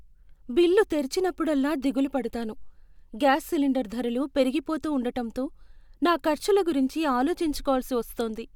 Bill తెరిచినప్పుడల్లా దిగులు పడతాను. గ్యాస్ సిలిండర్ ధరలు పెరుగిపోతూ ఉండటంతో నా ఖర్చుల గురించి ఆలోచించుకోవలసి వస్తోంది.